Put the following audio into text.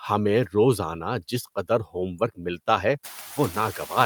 ہمیں روزانہ جس قدر ہوم ورک ملتا ہے وہ ناگوار